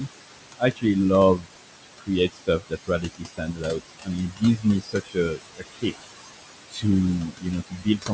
I actually love to create stuff that radically stands out. I mean, it gives me such a, a kick to you know to build